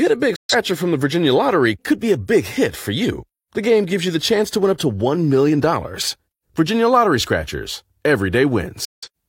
Hit a Big Scratcher from the Virginia Lottery could be a big hit for you. The game gives you the chance to win up to $1 million. Virginia Lottery Scratchers. Everyday wins.